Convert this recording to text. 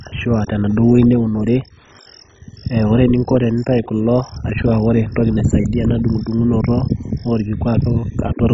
ore entoki naisaidia ena dung'udunoto